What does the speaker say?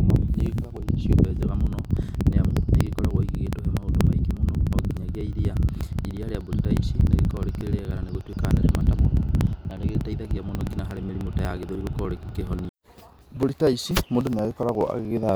nĩ igĩkoragwo irĩ ciũmbe njega mũno, nĩ amu nĩ igĩgĩkoragwo igĩgĩtũhe maũndũ maingĩ mũno, o ngĩnyagia iriia. Iriia rĩa mbũri ta ici nĩ rĩgĩkoragwo rĩkĩrĩ riega na nĩ gũtuĩkaga nĩ rĩ mata mũno na nĩ rĩteithagia mũno nginya harĩ mĩrimũ ya gĩthũri gũkorwo rĩgĩkĩhonia. Mbũri ta ici mũndũ nĩ agĩkoragwo agĩgĩthambia